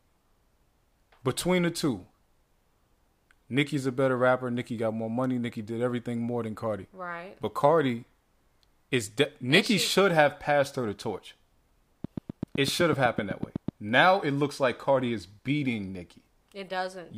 between the two, Nicki's a better rapper. Nicki got more money. Nicki did everything more than Cardi. Right. But Cardi is de- Nicki she- should have passed her the torch. It should have happened that way. Now it looks like Cardi is beating Nicki. It doesn't.